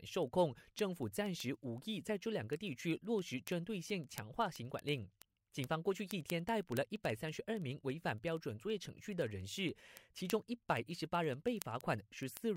受控，政府暂时无意在这两个地区落实针对性强化行管令。警方过去一天逮捕了一百三十二名违反标准作业程序的人士，其中一百一十八人被罚款，十四